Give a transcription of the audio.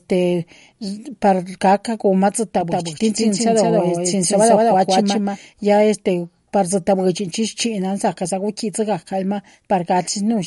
este, gacah gu´nma dzitáh buidxi tin chin dzobalo cuachima ya este par dzitáh buidxi dxinan dzacasa par gachi nuhun